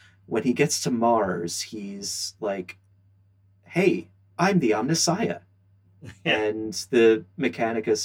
when he gets to Mars, he's like, hey, I'm the Omnissiah. Yeah. And the Mechanicus